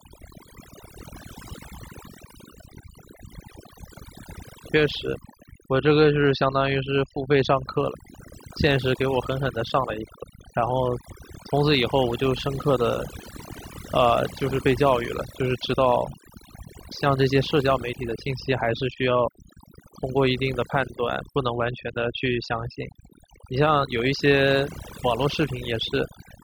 确实，我这个就是相当于是付费上课了，现实给我狠狠的上了一课，然后从此以后我就深刻的，呃，就是被教育了，就是知道像这些社交媒体的信息还是需要通过一定的判断，不能完全的去相信。你像有一些网络视频也是，